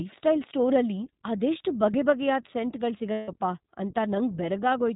Lifestyle ಸ್ಟೋರಲ್ಲಿ ಅದೆಷ್ಟ್‌ ಬಗೆಬಗೆಯಾದ್ ಸೆಂಟ್‌ಗಳ್ ಸಿಗತ್ವಪ್ಪ ಅಂತ ನಂಗ್ ಬೆರಗಾಗೋಯ್ತು.